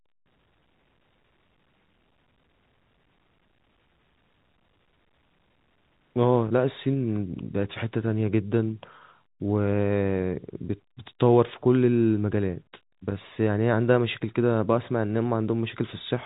اه لا الصين بقت في حتة تانية جدا وبتتطور في كل المجالات بس يعني هي عندها مشاكل كده بسمع ان هم عندهم مشاكل في الصحة